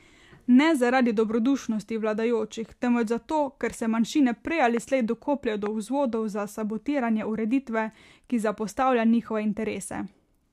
Ne zaradi dobrodušnosti vladajočih, temveč zato, ker se manjšine prej ali slej dokopljejo do vzvodov za sabotiranje ureditve, ki zapostavlja njihove interese.